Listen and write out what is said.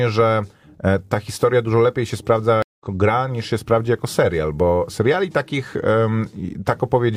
że ta historia dużo lepiej się sprawdza jako gra niż się sprawdzi jako serial, bo seriali takich tak